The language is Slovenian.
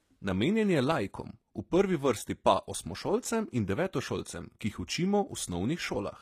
Namenjen je laikom, v prvi vrsti pa osmošolcem in devetošolcem, ki jih učimo v osnovnih šolah.